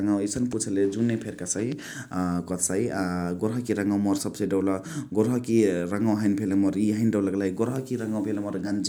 रङवा एसने पुछले जुन फेरी कह्सइ गोर्हकी रङवा मोर सब से दउल । गोर्हकी रङवा हैने भेले मोर इ हैने दउल लग्लही । गोर्हकी रङवा हैने भेले मोर जन्जिया